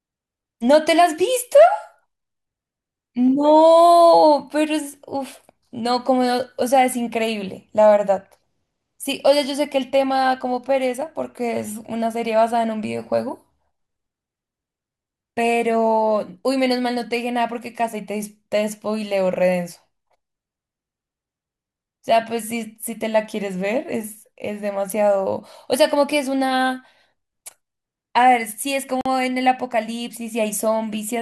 ¿No te la has visto? No, pero es... Uf, no, como no, o sea, es increíble, la verdad. Sí, o sea, yo sé que el tema da como pereza porque es una serie basada en un videojuego, pero... Uy, menos mal no te dije nada porque casi te, dis- te spoileo redenso. O sea, pues si, si te la quieres ver, es, es demasiado... O sea, como que es una... A ver, sí es como en el apocalipsis y hay zombies y